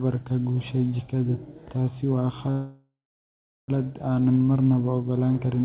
guusha jikada. Taasi waa qalad aanan marnaba ogolaan karin